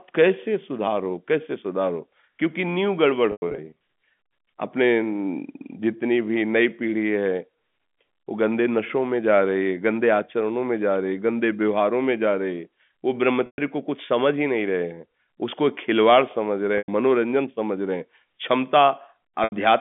कैसे सुधारो कैसे सुधारो क्योंकि न्यू गड़बड़ हो रही अपने जितनी भी नई पीढ़ी है वो गंदे नशों में जा रहे है गंदे आचरणों में जा रहे गंदे व्यवहारों में जा रहे है वो ब्रह्मचर्य को कुछ समझ ही नहीं रहे हैं उसको खिलवाड़ समझ रहे मनोरंजन समझ रहे हैं क्षमता अध्यात्म